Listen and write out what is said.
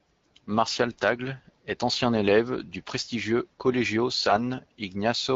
Marcial Tagle est ancien élève du prestigieux Colegio San Ignacio